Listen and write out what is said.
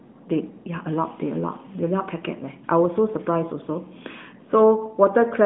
they ya alowed they allowed they allow packet leh I was so surprised also so watercress